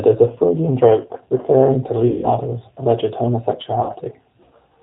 as a Freudian joke, referring to Leonardo's alleged homosexuality.